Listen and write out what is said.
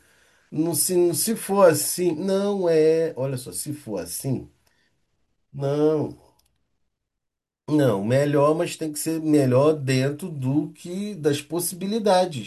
Não, se, não- se for assim, não é. Olha só, se for assim, não. Não, melhor, mas tem que ser melhor dentro do que das possibilidades.